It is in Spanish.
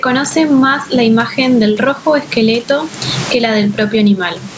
conoce más la imagen del rojo esqueleto que la del propio animal.